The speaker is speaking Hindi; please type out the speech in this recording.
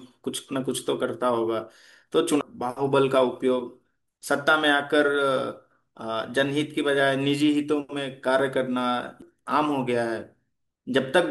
कुछ ना कुछ तो करता होगा तो चुनाव बाहुबल का उपयोग सत्ता में आकर अ, जनहित की बजाय निजी हितों में कार्य करना आम हो गया है जब तक